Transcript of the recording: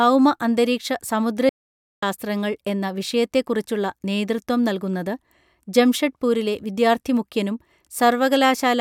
ഭൗമ അന്തരീക്ഷ സമുദ്ര ശാസ്ത്രങ്ങൾ എന്ന വിഷയത്തെ കുറിച്ചുള്ള നേതൃത്വം നൽകുന്നത് ജംഷെഡ്പൂരിലെ വിദ്യാർത്ഥി മുഖ്യനും സർവകലാശാല